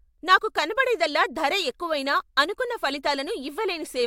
నాకు కనపడేదల్లా ధర ఎక్కువైనా, అనుకున్న ఫలితాలను ఇవ్వలేని సేవ.